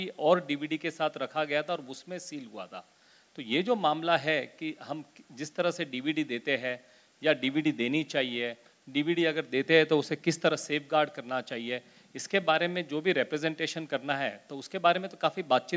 और डीवीडी के साथ रखा गया था और उसमें सील हुआ था तो ये जो मामला है कि हम जिस तरह से डीवीडी देते हैं या डीवीडी देनी चाहिए डीवीडी अगर देते हैं तो उसे किस तरह सेफ गार्ड करना चाहिए इसके बारे में जो भी रिप्रेजेंटेशन करना है तो उसके बारे में तो काफ़ी बातचीत